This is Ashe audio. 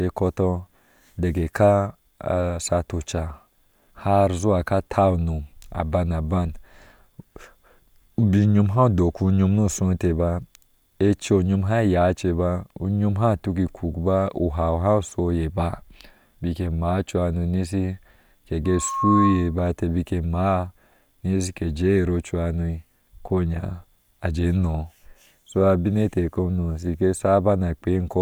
kotɔɔ daga ka ashato acca har zuwa ka atai onom aban aban ubm ycm ha dok uymnusho enteh ba ecc oyom ba yace ba uyom ba tuki koki uhau ba shiyeba, bik ke maa cuhano ge shu iye ba inteh bik ike maa niske jeyir cuharo ko inya a jee anoo, so abin eteh nyem shike sabar na kpea